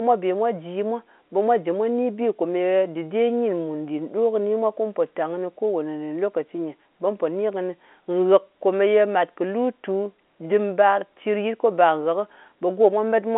mwa bè mwa ji mwa, ɓe mwa jɨ mwa ni bi kòmèye dɨde nyìn mùn nɗin ɗo kɨni mwa kum pò tang kɨnɨ kowane lokaci nyɨ ɓe mu pò ni kɨnɨ. Nghɨk kòmeye mat kɨ lutu dɨm bar, cir yit ko bar nghɨkɨ, ɓe go mwa met